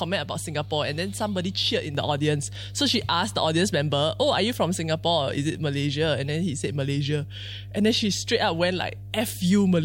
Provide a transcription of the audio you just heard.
comment about Singapore, and then somebody cheered in the audience. So she asked the audience member, "Oh, are you from Singapore? Or is it Malaysia?" And then he said Malaysia, and then she straight up went like "F you,